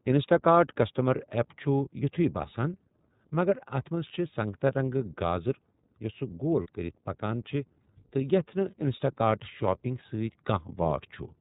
Insta cart customer app چُھ یُتھوے باسان مگر اَتھ منٛز چھےٚ سنگتر رنگہٕ گازٕر یۄسہٕ گول كٔرِتھ پكان چِھ تہٕ یَتھ نہٕ اِنسٹا كارٹ شاپِنگ سٕتۍ كانہہ واٹھ چُھ ۔